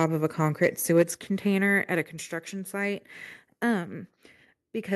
of a concrete sewage container at a construction site. Um, because